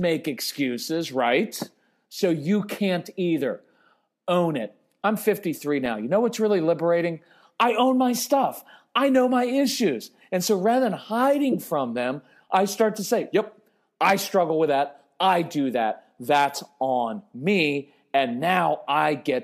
make excuses, right? So you can't either. Own it. I'm 53 now. You know what's really liberating? I own my stuff. I know my issues. And so rather than hiding from them, I start to say, Yep, I struggle with that. I do that. That's on me. And now I get